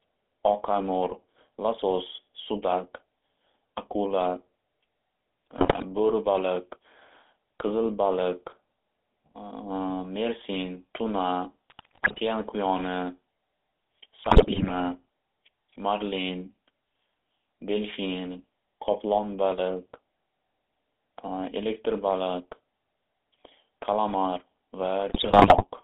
oqamur, lasos, sudak, aqula, bo'ri baliq, qizil baliq, mersin, tuna, akean quyoni, sardina, marlin, delfin, qoplon baliq, elektr baliq, qalamar va chig'anoq.